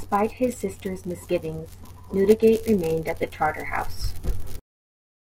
Despite his sister's misgivings, Newdigate remained at the Charterhouse.